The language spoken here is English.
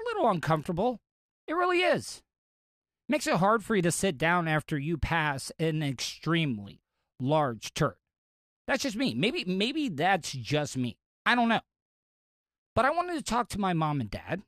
little uncomfortable. It really is. Makes it hard for you to sit down after you pass an extremely large turd. That's just me. Maybe maybe that's just me. I don't know. But I wanted to talk to my mom and dad.